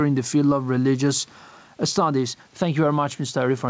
in the field of religious studies. Thank you very much, Ms. Tahiri, for